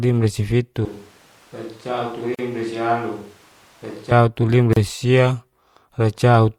racautulimresifitu, racautulimresialu, racautulimresisia, racautuonan.